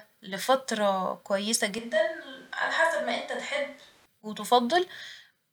لفترة كويسة جدا على حسب ما انت تحب وتفضل